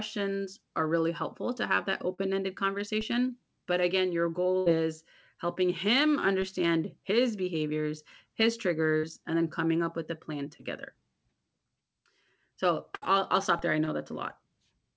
questions are really helpful to have that open-ended conversation. But again, your goal is helping him understand his behaviors, his triggers, and then coming up with a plan together. So I'll, I'll stop there. I know that's a lot.